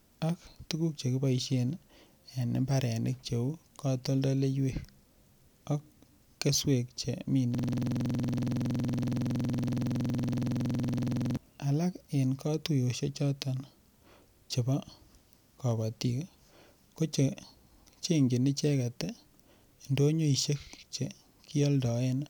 ak tuguk Che kiboisien en mbarenik cheu katoldoleywek ak keswek Che kimine alak en katuyosiechoto chebo kabatik ko Che chengjin icheget ndonyoisiek Che kialdaen